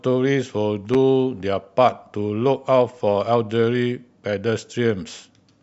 motorists will do their part to look out for elderly pedestrians